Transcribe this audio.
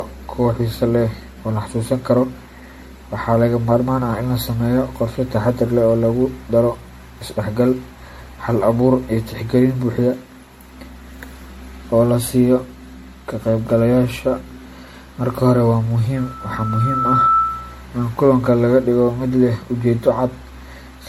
kuwo xiiso leh oo la xasuusan karo, waxaa lagama maarmaan ah in la sameeyo qorshe taxaddar leh oo lagu daro isdhexgal, hal abuur, iyo tixgelin buuxda oo la siiyo ka qaybgalayaasha. Marka hore, waxaa muhiim ah in kulanka laga dhigo mid leh ujeedo cad,